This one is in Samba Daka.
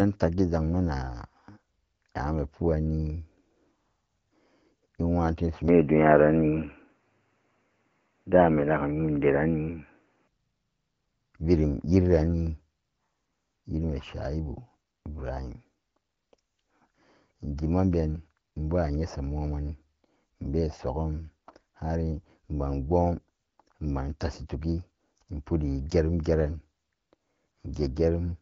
taget zamma nxa in nwa tun shime duninvaronyi dame nagum inderan. kerum yeri anni yirime shaibu ibrahim injiman ben nmbawanyasa muman nmbe sogum nmban pwom tashi togi in fidi geram geran geran